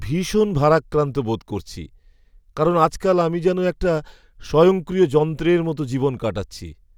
ভীষণ ভারাক্রান্ত বোধ করছি, কারণ আজকাল আমি যেন একটা স্বয়ংক্রিয় যন্ত্রের মতো জীবন কাটাচ্ছি।